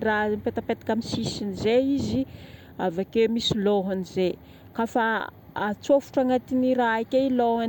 mipetapetaka amin'ny sisiny zay izy, avake misy lôhany zay. Kafa atsofotra agnatin'i raha ake lohany